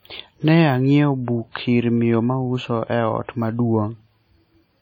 ne anyiewo buk ir miyo mauso e ot maduong